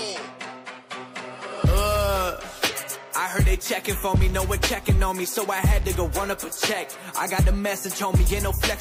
Uh. I heard they checking for me, no one checking on me, so I had to go run up a check. I got the message on me, ain't no flexing